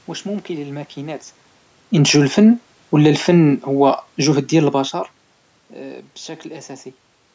واش ممكن للماكينات ينتجوا الفن ولا الفن هو جهد ديال البشر بشكل أساسي؟